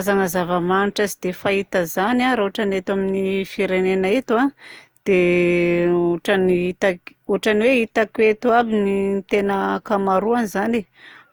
karazagna zava-manitra tsy dia fahita izany a raha ohatra ny eto amin'ny firenenay eto dia ohatran'ny hitak- ohatran'ny hoe hitako eto aby ny tena ankamaroany izany e